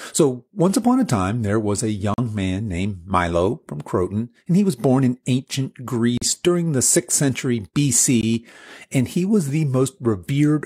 So, once upon a time, there was a young man named Milo from Croton, and he was born in ancient Greece during the 6th century BC, and he was the most revered